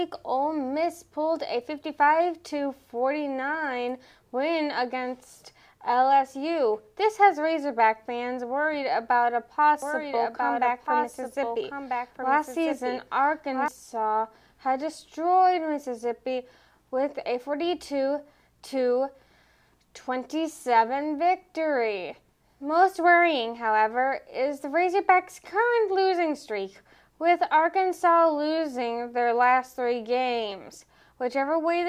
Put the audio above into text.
week, Ole Miss pulled a 55 to 49 win against LSU. This has Razorback fans worried about a possible comeback for Mississippi. Last season, Arkansas had destroyed Mississippi with a 42 to 27 victory. Most worrying, however, is the Razorbacks' current losing streak, with Arkansas losing their last three games. Whichever way the